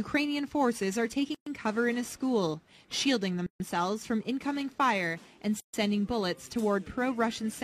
Ukrainian forces are taking cover in a school, shielding themselves from incoming fire and sending bullets toward pro-Russian